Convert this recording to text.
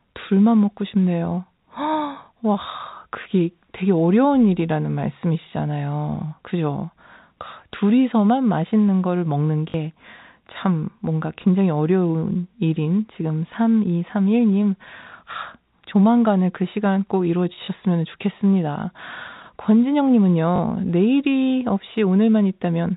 둘만 먹고 싶네요. 와, 그게 되게 어려운 일이라는 말씀이시잖아요. 그죠? 둘이서만 맛있는 거를 먹는 게 참 뭔가 굉장히 어려운 일인 지금 3231님 하, 조만간에 그 시간 꼭 이루어지셨으면 좋겠습니다. 권진영님은요, 내일이 없이 오늘만 있다면